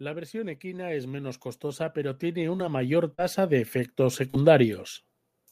La versión equina es menos costosa pero tiene una mayor tasa de efectos secundarios.